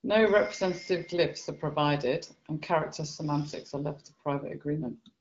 No representative glyphs are provided, and character semantics are left to private agreement.